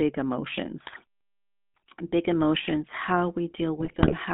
big emotions. Big emotions, how we deal with them, how